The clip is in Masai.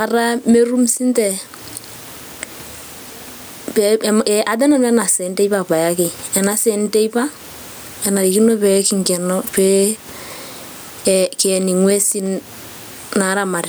metum sii ninche, ajo nanu ena saa enteipa paye ake, enarikino pee kinkenoo, kien ing'uesin naa ramatitae.